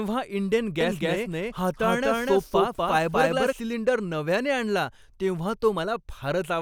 जेव्हा इंडेन गॅसने हाताळण्यास सोपा फायबरग्लास सिलिंडर नव्याने आणला तेव्हा तो मला फारच